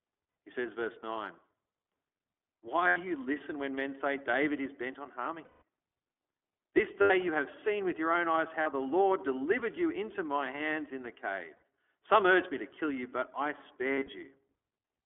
He says, verse 9, Why do you listen when men say David is bent on harming This day you have seen with your own eyes how the Lord delivered you into my hands in the cave. Some urged me to kill you, but I spared you.